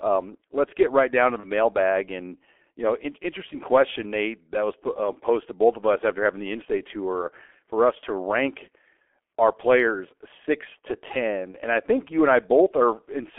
Um, let's get right down to the mailbag. And, you know, in, interesting question, Nate, that was uh, posed to both of us after having the in state tour for us to rank our players six to 10. And I think you and I both are in